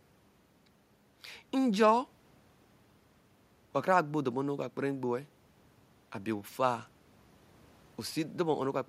njɔ-ɔ oka kara gba dɔbɔ enu nɛ oka kpara ɛgbo-e gbɛ ofaa, osi dɔbɔ o-o nɛ oka